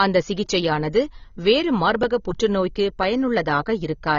அந்த சிகிச்சையானது வேறு மார்பக புற்றுநோய்க்கு பயனுள்ளதாக இருக்காது.